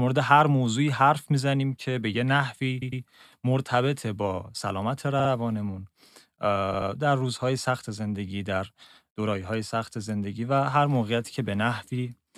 مورد هر موضوعی حرف میزنیم که به یه نحوی مرتبط با سلامت روانمون در روزهای سخت زندگی در دورایی های سخت زندگی و هر موقعیتی که به نحوی